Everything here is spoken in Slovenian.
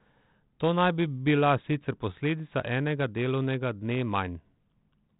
To naj bi bila sicer posledica enega delovnega dne manj.